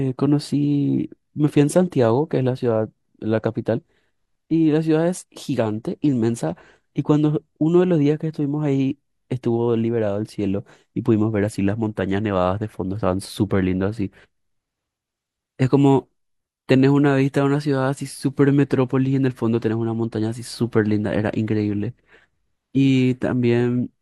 conocí, me fui en Santiago, que es la ciudad, la capital Y la ciudad es gigante, inmensa. Y cuando uno de los días que estuvimos ahí estuvo liberado el cielo y pudimos ver así las montañas nevadas de fondo, estaban súper lindas así. Es como tenés una vista de una ciudad así súper metrópolis y en el fondo tenés una montaña así súper linda, era increíble. Y también